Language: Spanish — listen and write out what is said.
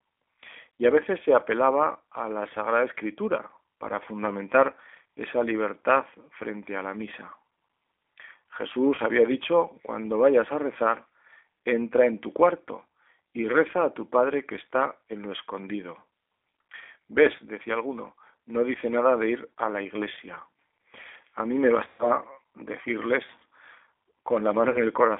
Y a veces se apelaba a la Sagrada Escritura para fundamentar esa libertad frente a la misa. Jesús había dicho, cuando vayas a rezar, entra en tu cuarto y reza a tu Padre que está en lo escondido. ¿Ves? decía alguno, no dice nada de ir a la iglesia. A mí me bastaba decirles con la mano el corazón